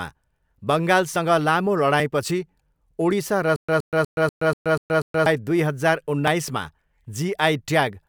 बङ्गालसँग लामो लडाइँपछि 'ओडिसा जुलाई दुई हजार उन्नाइसमा जिआई ट्याग